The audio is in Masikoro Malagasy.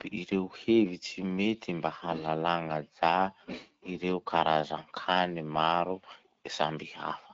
ireo hevitsy mety mba hahalalan'ajà ireo karazan-kany maro samy hafa?